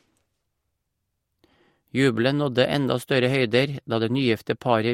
Jubelen nådde enda større høyder da det nygifte paret